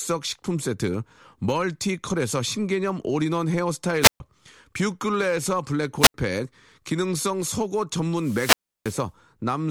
즉석 식품 세트, 멀티컬에서 신개념 올인원 헤어스타일러, 뷰클레에서 블랙홀팩, 기능성 속옷 전문 남성